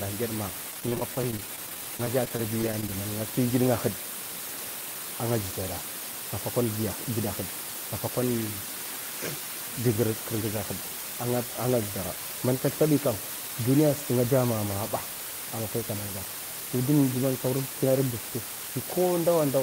a' gedma, man ndo stad in sldara a' gedma nga maffahi nga zhe a' tarbiya man nga figid ngabad a'nga didzara nga fakan gida a had nga yakan kirngaza had a' nga didzara man katkabi kam duniya sat nga de a' mama ba maffahi karmamga wudum mankina vidkid sat ko ndowa ndowa